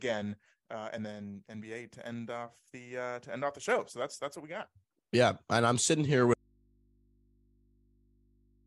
again, uh, and then NBA to end off the uh, to end off the show. So that's that's what we got. Yeah, and I'm sitting here with not